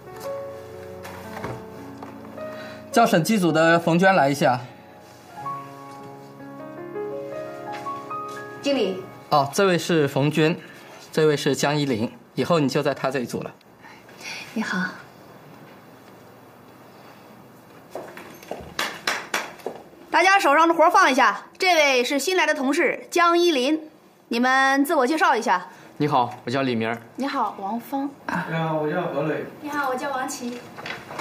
叫审计组的冯娟来一下。好，这位是冯军，这位是江一林，以后你就在他这一组了。你好。大家手上的活放一下。这位是新来的同事江一林，你们自我介绍一下。你好，我叫李明。你好，王芳。你好，我叫何磊。你好，我叫王琦。